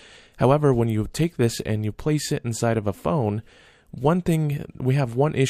However, when you take this and you place it inside of a phone, one thing we have one issue